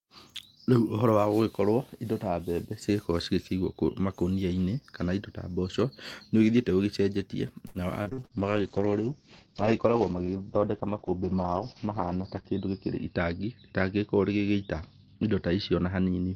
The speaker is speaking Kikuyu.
Rĩu ũhoro wa gũgĩkorwo indo ta mbembe cigĩkorwo cigĩkĩigwo makũnia-inĩ kana indo ta mboco, nĩ ũgĩthiĩte ũgĩcenjetie nao andũ magagĩkorwo rĩu, makoragwo magĩthondeka makũmbĩ mao mahana ta kĩndũ gĩkĩrĩ itangi, rĩtangĩgĩkorwo rĩgĩgĩita indo ta icio o na hanini.